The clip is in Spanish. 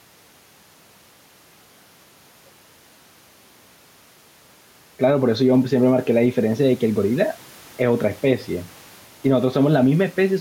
Claro, por eso yo siempre marqué la diferencia de que el gorila es otra especie. Y nosotros somos la misma especie,